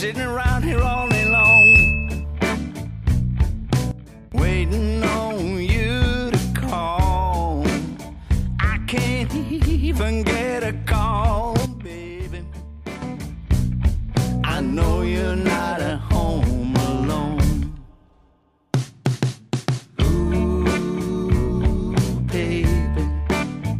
sitting around here all day long, waiting on you to call. I can't even get a call, baby. I know you're not at home.